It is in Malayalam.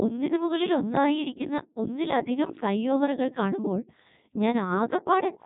ഒന്നിന് മുകളിൽ ഒന്നായി ഇരിക്കുന്ന ഒന്നിലധികം ഫ്‌ളൈ ഓവറുകൾ കാണുമ്പോൾ ഞാൻ ആകപ്പാടെ